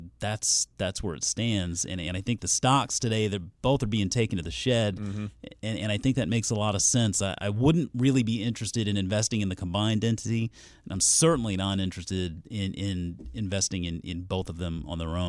that's that's where it stands. And, and I think the stocks today, they're both are being taken to the shed. Mm-hmm. And, and I think that makes a lot of sense. I, I wouldn't really be interested in investing in the combined entity. And I'm certainly not interested in, in investing in, in both of them on their